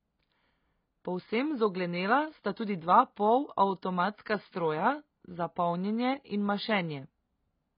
Povsem zoglenela sta tudi dva polavtomatska stroja za polnjenje in mašenje.